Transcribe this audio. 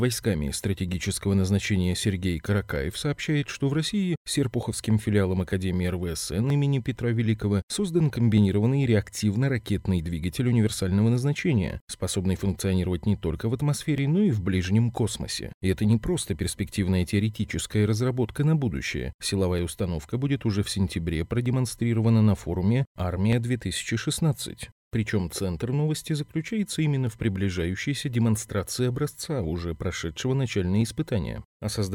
войсками стратегического назначения Сергей Каракаев сообщает, что в России Серпуховским филиалом Академии РВСН имени Петра Великого создан комбинированный реактивно-ракетный двигатель универсального назначения, способный функционировать не только в атмосфере, но и в ближнем космосе. И это не просто перспективная теоретическая разработка на будущее. Силовая установка будет уже в сентябре продемонстрирована на форуме «Армия-2016». Причем центр новости заключается именно в приближающейся демонстрации образца, уже прошедшего начальные испытания. О создании